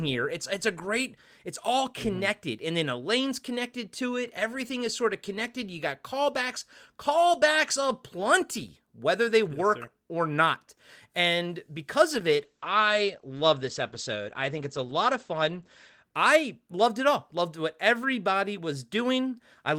here it's it's a great it's all mm-hmm. connected and then Elaine's connected to it everything is sort of connected you got callbacks callbacks aplenty whether they work yes, or not. And because of it, I love this episode. I think it's a lot of fun. I loved it all. Loved what everybody was doing. I